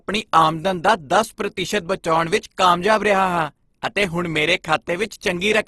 ਆਪਣੀ ਆਮਦਨ ਦਾ ਦਸ ਪ੍ਰਤੀਸ਼ਤ ਬਚਾਉਣ ਵਿੱਚ ਕਾਮਯਾਬ ਰਿਹਾ ਹਾਂ ਅਤੇ ਹੁਣ ਮੇਰੇ ਖਾਤੇ ਵਿੱਚ ਚੰਗੀ ਰਕਮ